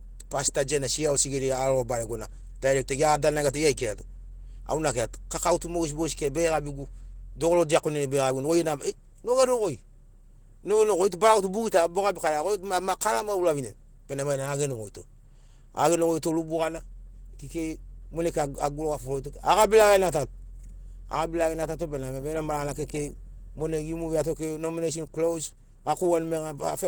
deirecta gia adanagiato gia ekirato au na akiraiato kaka au tu mogesi mogesi kika bege gabigu dogoro diakono ai bege gabigu goi ei nogenogoi goi tu bara utu bogitaia bogabikaraia a goi tu ma kara ma ouraviniani bena mainana agenogoito agenogoito rubu gana kekei monai kika aguruga foforito agabirageani atato agabirageani atato benamo veremaragana kekei monai gemuviato kekei nomineshen close gakogani maiga